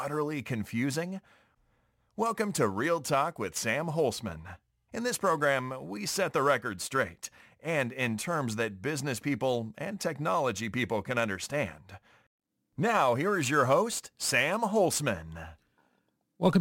utterly confusing? Welcome to Real Talk with Sam Holzman. In this program, we set the record straight and in terms that business people and technology people can understand. Now, here is your host, Sam Holzman. Welcome